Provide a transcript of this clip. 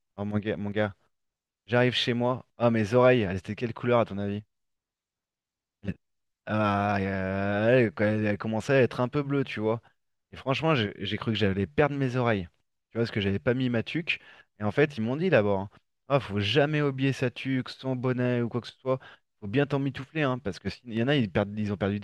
Oh, mon gars, mon gars. J'arrive chez moi. Oh, mes oreilles, elles étaient de quelle couleur à ton avis? Ah, euh, elle, quand elle elle commençait à être un peu bleue, tu vois. Et franchement, j'ai j'ai cru que j'allais perdre mes oreilles. Tu vois, parce que j'avais pas mis ma tuque. Et en fait, ils m'ont dit d'abord, hein, Ah, faut jamais oublier sa tuque, son bonnet ou quoi que ce soit. Faut bien t'en mitoufler, hein, parce que s'il y en a, ils perdent, ils ont perdu